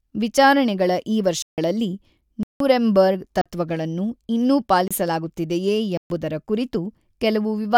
ವಿಚಾರಣೆಗಳ ಈ ವರ್ಷಗಳಲ್ಲಿ ನ್ಯೂರೆಂಬರ್ಗ್ ತತ್ವಗಳನ್ನು ಇನ್ನೂ ಪಾಲಿಸಲಾಗುತ್ತಿದೆಯೇ ಎಂಬುದರ ಕುರಿತು ಕೆಲವು